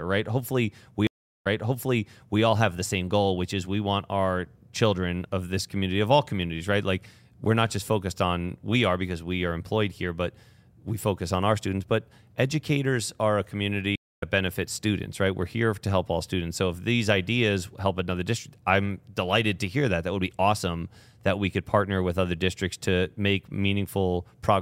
right? Hopefully, we all have the same goal, which is we want our children of this community, of all communities, right? Like we're not just focused on we are because we are employed here, but we focus on our students. But educators are a community that benefits students, right? We're here to help all students. So if these ideas help another district, I'm delighted to hear that. That would be awesome that we could partner with other districts to make meaningful progress